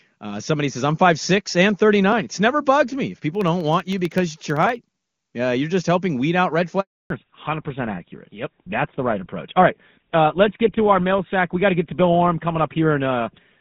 Uh, somebody says, I'm 5'6 and 39. It's never bugged me. If people don't want you because it's your height, yeah, you're just helping weed out red flag partners. 100% accurate. Yep. That's the right approach. All right. Uh, let's get to our mail sack. We got to get to Bill Oram coming up here in uh,